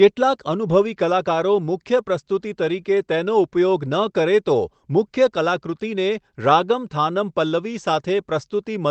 કેટલાક અનુભવી કલાકારો મુખ્ય પ્રસ્તુતિ તરીકે તેનો ઉપયોગ ન કરે તો, મુખ્ય કલાકૃતિને રાગમ થાનમ પલ્લવી સાથે પ્રસ્તુતિ